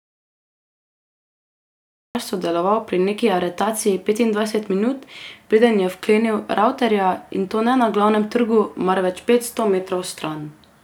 Kavaš sodeloval pri neki aretaciji petindvajset minut, preden je vklenil Ravterja, in to ne na Glavnem trgu, marveč petsto metrov stran.